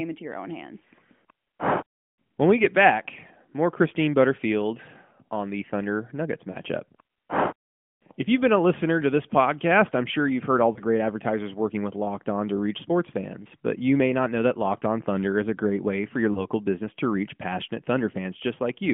into your own hands. When we get back, more Christine Butterfield on the Thunder Nuggets matchup. If you've been a listener to this podcast, I'm sure you've heard all the great advertisers working with Locked On to reach sports fans, but you may not know that Locked On Thunder is a great way for your local business to reach passionate Thunder fans just like you.